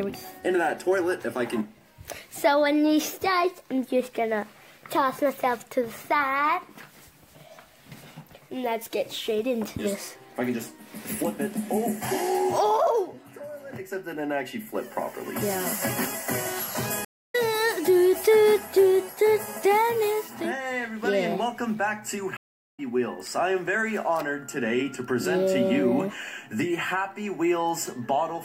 we go. Into that toilet if I can. So when he starts, I'm just gonna toss myself to the side. And let's get straight into just, this. If I can just flip it. Oh! Oh! Toilet, except that it didn't actually flip properly. Yeah. Hey everybody yeah. and welcome back to Happy Wheels. I am very honored today to present yeah. to you the Happy Wheels Bottle